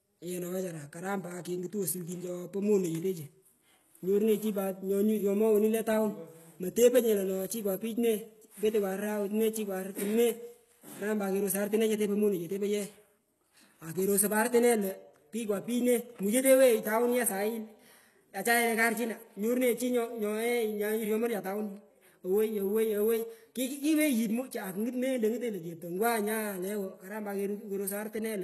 Yoe na achara karam pat kengutu osultin chopo mone chete chu nyorunenyi chi pat ryomo woni le taun motepoi nye lono chikwa pich ne petokwa chikwa arne karam pat kerosoi artune chete po monechete poye akerosoi pat artine lo chikwa pich ne imukenyi towo tun ye sahi ye achaye karachina nyorunenyi chii nyo nyoye nyoryyonenecha ye taun owoi owoi kuwengi yu moochu ngutonyi lone lo cheptongwa ndo ewo karam par kerup kerosoi artune lo